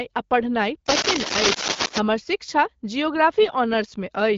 आ पढ़नाय पसिन्न अछि। हमर शिक्षा जियोग्रफी ऑनर्समेअछि।